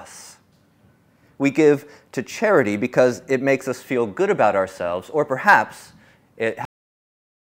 us. We give to charity because it makes us feel good about ourselves, or perhaps it feel